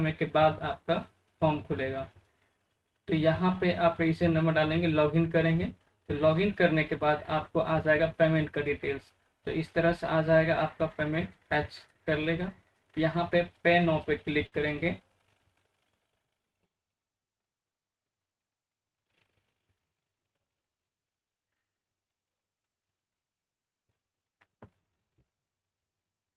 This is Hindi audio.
समय के बाद आपका फॉर्म खुलेगा तो यहाँ पे आप इसे नंबर डालेंगे लॉगिन करेंगे तो लॉगिन करने के बाद आपको आ जाएगा पेमेंट का डिटेल्स तो इस तरह से आ जाएगा आपका पेमेंट एच कर लेगा यहाँ पे पे नो पे क्लिक करेंगे